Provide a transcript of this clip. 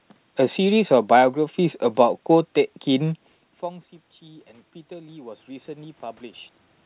a series of biographies about Ko Teck Kin Fong Sip Chee and Peter Lee was recently published